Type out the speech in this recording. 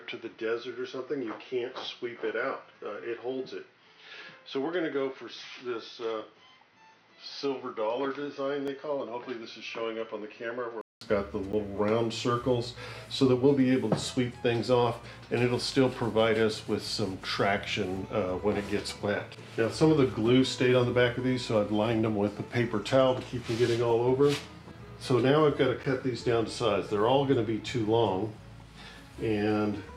to the desert or something you can't sweep it out uh, it holds it so we're going to go for this uh, silver dollar design they call and hopefully this is showing up on the camera where it's got the little round circles so that we'll be able to sweep things off and it'll still provide us with some traction uh, when it gets wet. Now some of the glue stayed on the back of these so I've lined them with a paper towel to keep from getting all over. So now I've got to cut these down to size. They're all going to be too long and